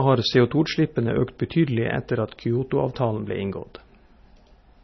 har CO2-utslippene økt betydelig etter at Kyoto-avtalen ble inngått.